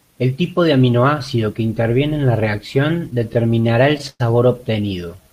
El tipo de aminoácido que interviene en la reacción determinará el sabor obtenido.